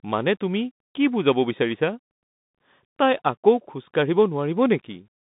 মানে তুমি কি বুজাব বিচাৰিছা? তাই আকৌ খোজ কাঢ়িব নোৱাৰিব নেকি?